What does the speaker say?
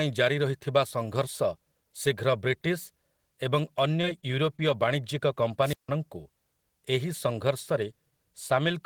ଜାରି ରହିଥିବା ସଂଘର୍ଷ ଶୀଘ୍ର ବ୍ରିଟିଶ୍ ଏବଂ ଅନ୍ୟ ୟୁରୋପୀୟ ବାଣିଜ୍ୟିକ କମ୍ପାନୀମାନଙ୍କୁ ଏହି ସଂଘର୍ଷରେ ସାମିଲ